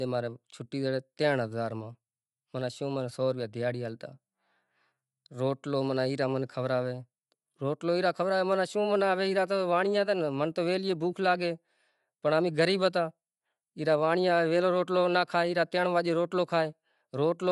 منے چھٹی دیورے ترن ہزار ما معنی شو منے شو روپیہ دہاڑی ہالتا۔ روٹلو منے معنی اولا ہیرا منے کھوراوے، روٹلو ہیرا کھوراوے معنی شو معنی ہیرا تو ہوے وانیڑیا ہتا نا منے تو ویلی اے بھوک لاگے پنڑ امے غریب ہتا ہیرا وانٹیا ویلو روٹلو نا کھائے ہیرا ترن واگے روٹلو کھائے۔ روٹلو